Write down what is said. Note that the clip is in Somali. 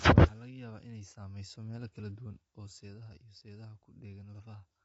Waxa laga yaabaa inay saamayso meelo kala duwan oo seedaha iyo seedaha ku dhegaan lafaha.